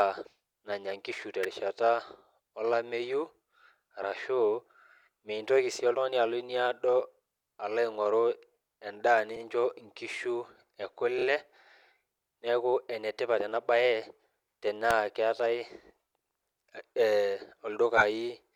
nanya inkishu terishata olameyu arashu mintoki sii oltung'ani alo eniado alo aing'oru endaa nincho inkishu ekule neku enetipat ena baye tenaa keetae eh oldukai